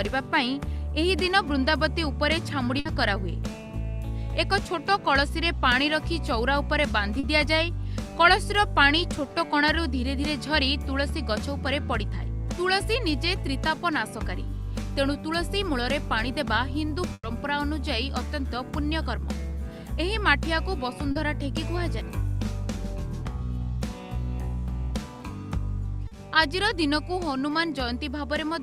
କରିବା ପାଇଁ ଏହି ଦିନ ବୃନ୍ଦାବତୀ ଉପରେ ଛାମୁଡ଼ିଆ କରାହୁଏ ଏକ ଛୋଟ କଳସୀରେ ପାଣି ରଖି ଚଉରା ଉପରେ ବାନ୍ଧି ଦିଆଯାଏ କଳସୀର ପାଣି ଛୋଟ କଣାରୁ ଧୀରେ ଧୀରେ ଝରି ତୁଳସୀ ଗଛ ଉପରେ ପଡ଼ିଥାଏ ତୁଳସୀ ନିଜେ ତ୍ରିତାପ ନାଶକାରୀ ତେଣୁ ତୁଳସୀ ମୂଳରେ ପାଣି ଦେବା ହିନ୍ଦୁ ପରମ୍ପରା ଅନୁଯାୟୀ ଅତ୍ୟନ୍ତ ପୁଣ୍ୟକର୍ମ ଏହି ମାଠିଆକୁ ବସୁନ୍ଧରା ଠେକି କୁହାଯାଏ ଆଜିର ଦିନକୁ ହନୁମାନ ଜୟନ୍ତୀ ଭାବରେ